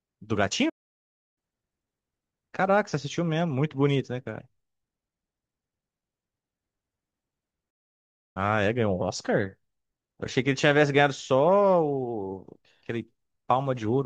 Do gatinho? Caraca, você assistiu mesmo. Muito bonito, né, cara? Ah, é, ganhou um Oscar? Eu achei que ele tivesse ganhado só o... aquele Palma de Ouro